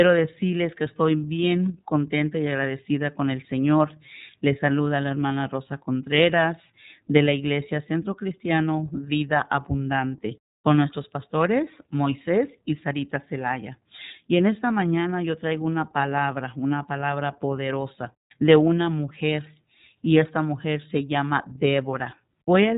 decirles que estoy bien contenta y agradecida con el Señor. Les saluda la hermana Rosa Contreras de la Iglesia Centro Cristiano Vida Abundante con nuestros pastores Moisés y Sarita Celaya. Y en esta mañana yo traigo una palabra, una palabra poderosa de una mujer y esta mujer se llama Débora. Voy a